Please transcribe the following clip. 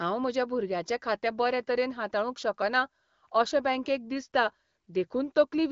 हांव म्हज्या भुरग्याचें खातें बरे तरेन हाताळूंक शकना अशें बँकेक दिसता देखून तकली